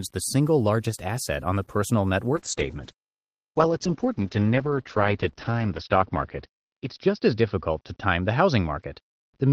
the single largest asset on the personal net worth statement. While it's important to never try to time the stock market, it's just as difficult to time the housing market. The